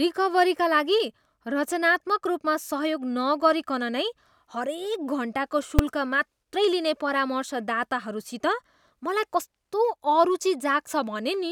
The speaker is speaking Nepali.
रिकभरीका लागि रचनात्मक रूपमा सहयोग नगरीकन नै हरेक घन्टाको शूल्क मात्रै लिने परामर्शदाताहरूसित त मलाई कस्तो अरूचि जाग्छ भने नि।